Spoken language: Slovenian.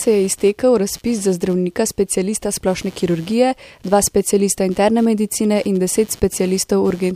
se je iztekel razpis za zdravnika specialista splošne kirurgije, dva specialista interne medicine in deset specialistov urgentne